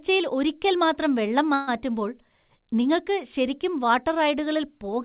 ആഴ്‌ചയിൽ ഒരിക്കൽ മാത്രം വെള്ളം മാറ്റുമ്പോൾ നിങ്ങൾക്ക് ശരിക്കും വാട്ടർ റൈഡുകളില്‍ പോകാൻ